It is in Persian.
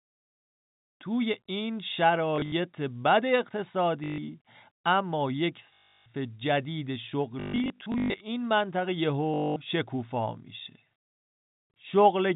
توی این شرایط بد اقتصادی اما یک سنف جدید شغلی توی این منطقه یهو شکوفا میشه. شغل